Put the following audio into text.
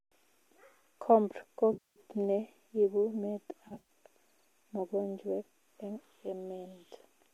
Copd koo ne ibuu meet ak mogonjweet eng ement